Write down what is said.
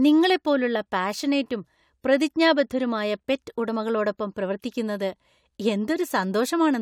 നിങ്ങളെപ്പോലുള്ള പാഷനേറ്റും പ്രതിജ്ഞാബദ്ധരുമായ പെറ്റ് ഉടമകളോടൊപ്പം പ്രവർത്തിക്കുന്നത് എന്തൊരു സന്തോഷമാണെന്നോ.